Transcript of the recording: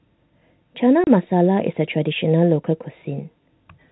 Chana Masala is a Traditional Local Cuisine